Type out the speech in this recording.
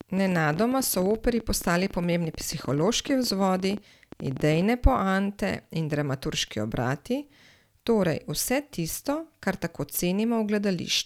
Nenadoma so v operi postali pomembni psihološki vzvodi, idejne poante in dramaturški obrati, torej vse tisto, kar tako cenimo v gledališču.